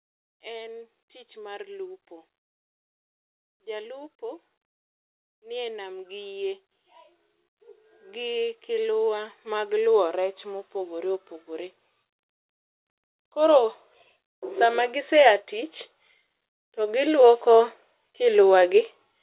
en tich mar lupo. Jalupo nie nam gi yie, gi kiluwa mag luwo rech mopogore opogore. Koro sama gisea tich, to giluoko kiluwa gi,